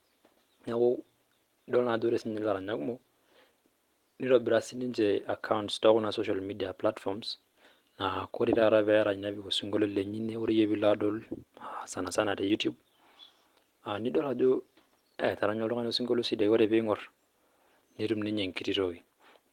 neeku edol Ajo ore elaranyak kumok nitobira accounts enye tekuna platforms ore taata pee erany nepiki esinkolioitin lenye enewueji ore pee elo eyie adol sanisana tee YouTube nidol Ajo etaranya oltung'ani osinkolio sidai oree pee eng'or netum sininye enkiti toki